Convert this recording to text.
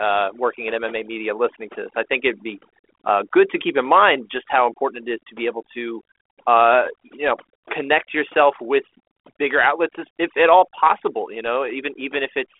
uh, working in MMA media listening to this, I think it'd be uh, good to keep in mind just how important it is to be able to uh, you know connect yourself with bigger outlets is if at all possible you know even even if it's